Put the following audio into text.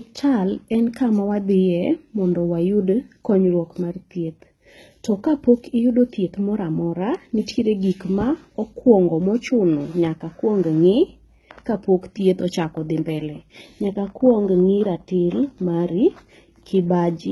Osiptal en kama wadhiye mondo wayud konyruok mar thieth. To ka pok iyudo thieth moro amora , nitiere gik ma okuongo mochuno nyaka kuong ng'i kapok thieth ochako dhi mbele. Nyaka kuong ng'i ratil mari, kibaji,